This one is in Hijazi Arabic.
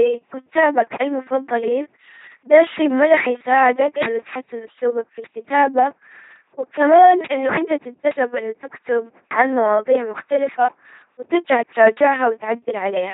،ولكتابك المفضلين، دا شيء مرة حيساعدك انه تحسن اسلوبك في الكتابة، وكمان انه انت تتدرب انه تكتب عن مواضيع مختلفة، وترجع تراجعها وتعدل عليهان